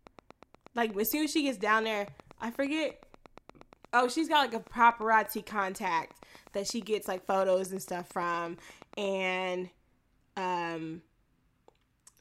Like as soon as she gets down there, I forget. Oh, she's got like a paparazzi contact that she gets like photos and stuff from and um